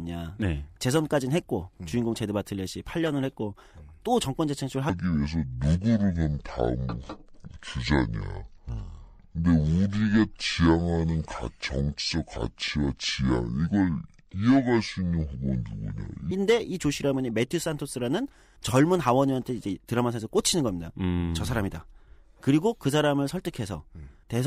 않냐. 네. 재선까지는 했고 음. 주인공 제드 바틀렛이 8년을 했고 또 정권 재창출을 하기 위해서 누구를 그럼 다음 주자냐. 음. 근데 우리가 지향하는 가, 정치적 가치와 지향 이걸 이어갈 수 있는 후보는 누구냐. 근데 이 조시라면이 매튜 산토스라는 젊은 하원의원한테 이제 드라마에서 꽂히는 겁니다. 음. 저 사람이다. 그리고 그 사람을 설득해서 음. 대선에